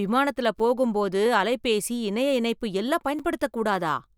விமானத்துல போகும் போது அலைபேசி, இணைய இணைப்பு எல்லாம் பயன்படுத்தக் கூடாதா?